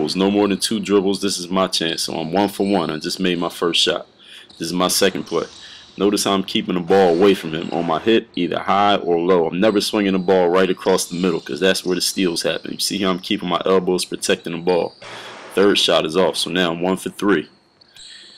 no more than two dribbles. This is my chance. So I'm one for one. I just made my first shot. This is my second play. Notice how I'm keeping the ball away from him on my hip, either high or low. I'm never swinging the ball right across the middle because that's where the steals happen. You see how I'm keeping my elbows protecting the ball third shot is off. So now I'm one for three.